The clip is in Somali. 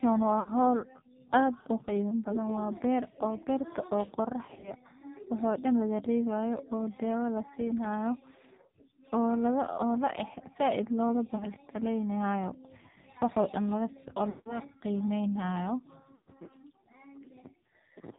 waa hol aad u qeyb badan. Waa beer, oo beerta oo qorraxaya. Waxood in la daryeelayo oo dewada siinaayo. Oolado oo la ex sa idlooda baalitaanaynaayo. Waxood in la isticmaalo qaymeeynaya